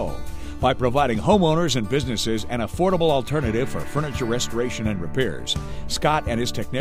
By providing homeowners and businesses an affordable alternative for furniture restoration and repairs, Scott and his technicians